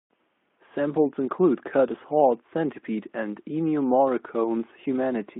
Samples include Curtis Hoard's "Centipede" and Ennio Morricone's "Humanity".